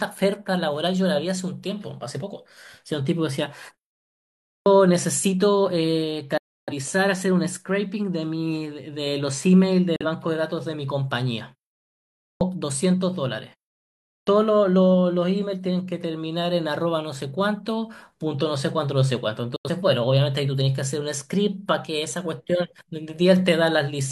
oferta laboral yo la vi hace un tiempo, hace poco. O sea, un tipo decía Quiero, necesito eh, categorizar, hacer un scraping de mi, de los emails del banco de datos de mi compañía. Pago 200 dólares. Todos lo- lo- los emails tienen que terminar en arroba no sé cuánto, punto no sé cuánto, no sé cuánto. Entonces, bueno, obviamente ahí tú tenés que hacer un script para que esa cuestión, día te da las